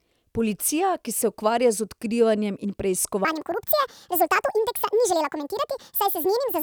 Policija, ki se ukvarja z odkrivanjem in preiskovanjem korupcije, rezultatov indeksa ni želela komentirati, saj se z njenim